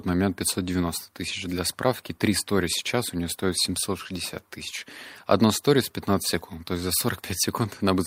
момент 590 тысяч. Для справки, три стори сейчас у нее стоит 760 тысяч. Одно сториз 15 секунд, то есть за 45 секунд она бы